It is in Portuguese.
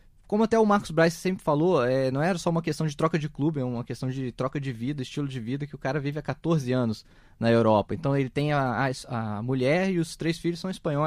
Como até o Marcos Braz sempre falou, é, não era só uma questão de troca de clube, é uma questão de troca de vida, estilo de vida que o cara vive há 14 anos na Europa. Então ele tem a, a, a mulher e os três filhos são espanhóis.